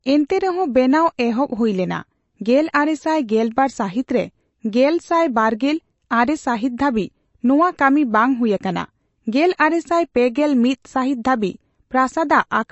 ᱮᱱᱛᱮ ᱨᱮᱦᱚᱸ ᱵᱮᱱᱟᱣ ᱮᱦᱚᱵ ᱦᱩᱭ ᱞᱮᱱᱟ ᱜᱮᱞᱟᱨᱮᱥᱟᱭ ᱜᱮᱞ ᱵᱟᱨ ᱥᱟᱹᱦᱤᱛ ᱨᱮ, ᱜᱮᱞᱥᱟᱭ ᱵᱟᱨᱜᱮᱞ ᱟᱨᱮ ᱥᱟᱹᱦᱤᱛ ᱫᱷᱟᱹᱵᱤᱡ ᱱᱚᱣᱟ ᱠᱟᱹᱢᱤ ᱵᱟᱝ ᱦᱩᱭ ᱟᱠᱟᱱᱟ, ᱜᱮᱞᱟᱨᱮᱥᱟᱭ ᱯᱮ ᱜᱮᱞ ᱢᱤᱛ ᱥᱟᱹᱦᱤᱛ ᱫᱷᱟᱹᱵᱤᱡ ᱯᱨᱟᱥᱟᱫ ᱟᱜ